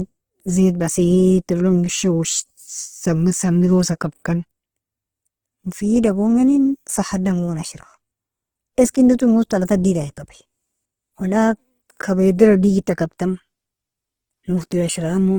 ziet basiet trilogo ingir samir samirosa kabkan mufidagonganin sahadangon ashra eskindoto salatat digda kabi, wala kabaidira digita kabtam nurti ashramun